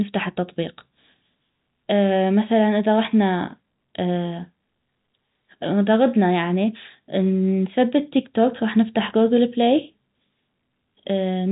التطبيق مثلا اذا غحنا اذا غدنا يعني انثبت تك توك غاح نفتح كوكل بلي